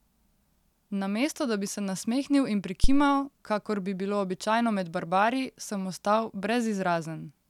Namesto da bi se nasmehnil in prikimal, kakor bi bilo običajno med barbari, sem ostal brezizrazen.